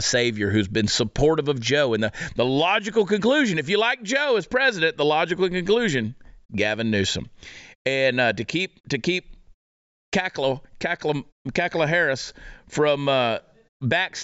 of savior who's been supportive of Joe. And the, the logical conclusion, if you like Joe as president, the logical conclusion, Gavin Newsom. And uh, to keep to keep Kakla Kakla Kakla Harris from uh, backstabbing